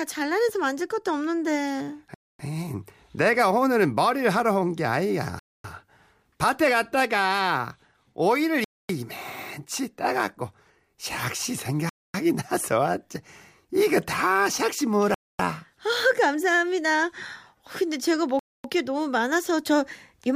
잘라내서 만질 것도 없는데. 에이, 내가 오늘은 머리를 하러 온 게 아니야. 밭에 갔다가 오이를 이만치 따갖고 샥시 생각이 나서 왔지. 이거 다 샥시 뭐라. 아, 감사합니다. 근데 제가 먹기 너무 많아서 저